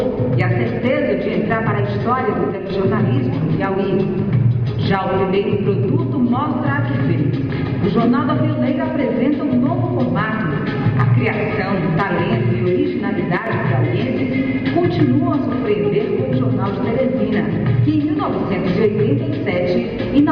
e a certeza de entrar para a história do telejornalismo em Piauí. Já o primeiro produto mostra a diferença. O Jornal da Pioneira apresenta um novo formato. A criação, talento e originalidade piauiense continuam a surpreender com o Jornal de Teresina, que em 1987